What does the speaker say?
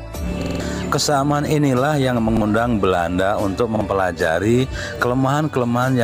Kesamaan inilah yang mengundang Belanda untuk mempelajari kelemahan-kelemahan